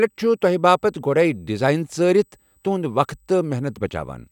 چھُ تۄہہِ باپتھ گۄڈٕے ڈیزائن ژٲرِتھ تُہنٛد وقت تہٕ محنت بچاوان۔